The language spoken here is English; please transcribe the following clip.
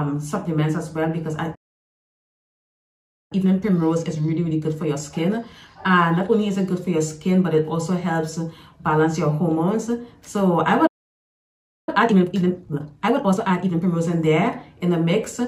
um, supplements as well because an evening primrose is really, really good for your skin. And not only is it good for your skin, but it also helps balance your hormones. So I would add even even I would also add even primrose in there in the mix.